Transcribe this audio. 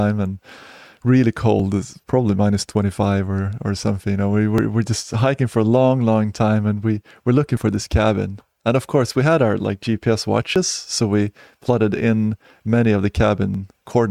time and really cold. It's probably minus 25 or, or something. You know, we were, we're just hiking for a long, long time and we were looking for this cabin. And of course, we had our like GPS watches, so we plotted in many of the cabin